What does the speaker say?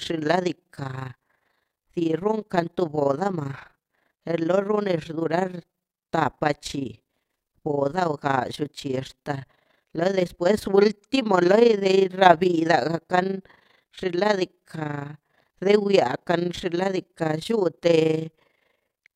xinladika ti runkan to boda ma or lone xlogar tapa chi boda o gallichi xda la despues ultimo da loi de rabi dada kan xinladika le wyakan xinladika ta llute